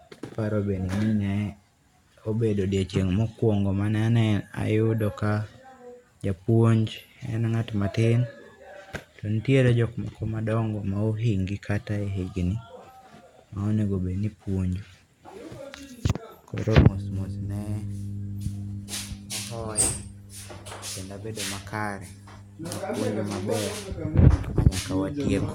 kaparo bende ni ne en japuonj en ngat matin to bende nitere jok moko madongo ma ohingi kata e higni monegobed ni ipwonjo koro mos mos ne kendo abedo makare wuoyi makare ma nyaka watieko.